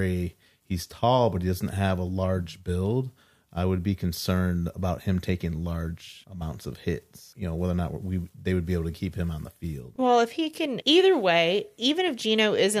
very he's tall, but he doesn't have a large build. I would be concerned about him taking large amounts of hits. You know, whether or not we they would be able to keep him on the field. Well, if he can, either way, even if Geno isn't